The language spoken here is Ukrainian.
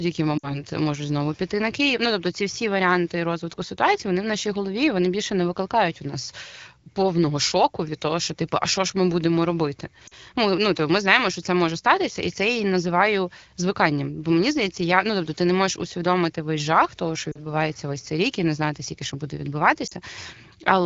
будь-який момент можуть знову піти на Київ. Ну тобто, ці всі варіанти розвитку ситуації вони в нашій голові, вони більше не викликають у нас повного шоку від того, що типу, а що ж ми будемо робити? Ми, ну то типу, ми знаємо, що це може статися, і це я і називаю звиканням. Бо мені здається, я ну тобто ти не можеш усвідомити весь жах того, що відбувається весь цей рік, і не знати скільки що буде відбуватися,